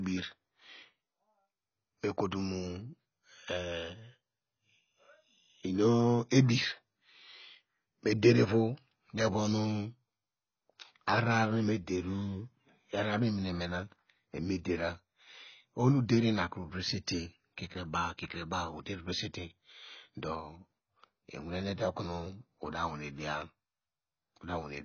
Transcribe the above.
ebir mekoto mo eh inun ebir, medir ivo no evon avara no mimenemena eva medera ohono oder inakro urisete kikrebow kikrebow uvesite do iwenite okono udow wane diya odawane